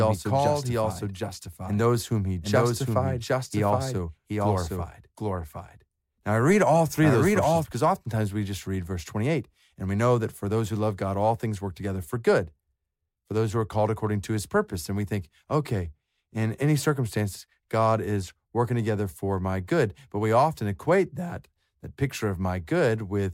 he called, he also justified. And those whom he justified, he also glorified. Now, I read all three of those verses because oftentimes we just read verse 28, and we know that for those who love God, all things work together for good, for those who are called according to his purpose. And we think, okay, in any circumstance, God is working together for my good. But we often equate that that picture of my good with